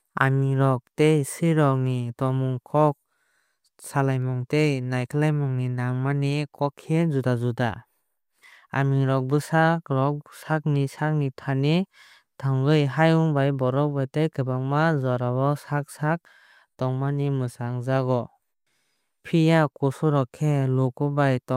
Aaming tei sui rok ni tongmung kok salaimung tei naikolmani nangmani kok khe juda juda. Aaming bwsa rok sak sakni thani tongnai hayungni borok tei kwbangma jorao sak sak tongnani muchung jago. Phiya kusurok khe luku bai